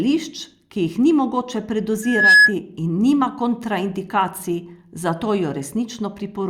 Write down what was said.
zelišč, ki jih ni mogoče predozirati in nima kontraindikacij, zato jo resnično